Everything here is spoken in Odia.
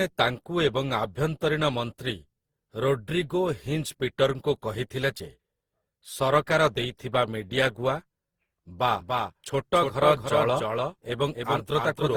ତାଙ୍କୁ ଏବଂ ଆଭ୍ୟନ୍ତରୀଣ ମନ୍ତ୍ରୀ ରୋଡ୍ରିଗୋ ହିଞ୍ଜ୍‌ପିଟର୍‌ଙ୍କୁ କହିଥିଲେ ଯେ ସରକାର ଦେଇଥିବା ମିଡିଆଗୁଆ ବା ଛୋଟ ଘର ଜଳ ଏବଂ ଆର୍ଦ୍ରତାକୁ